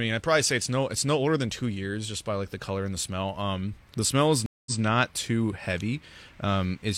mean, I'd probably say it's no it's no older than two years just by like the color and the smell. Um, the smell is not too heavy. Um, it's